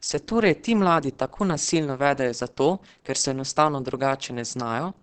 Se torej ti mladi tako nasilno vedejo zato, ker se enostavno drugače ne znajo?